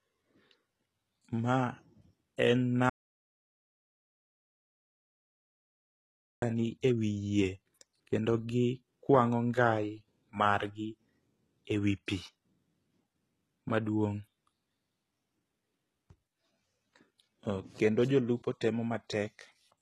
Ma en nam ni ewi yie kendo gikwang'o ngai margi ewi pi maduong'. Kendo jolupo temo matek